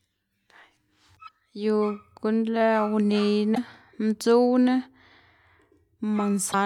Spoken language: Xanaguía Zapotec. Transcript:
yu guꞌn lë uniyna, ndzuwna, mansanna,